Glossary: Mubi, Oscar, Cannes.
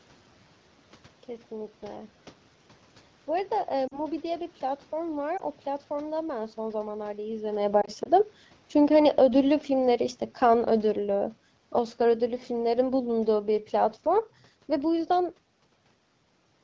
Kesinlikle. Bu arada e, Mubi diye bir platform var. O platformda ben son zamanlarda izlemeye başladım. Çünkü hani ödüllü filmleri işte Cannes ödüllü, Oscar ödüllü filmlerin bulunduğu bir platform. Ve bu yüzden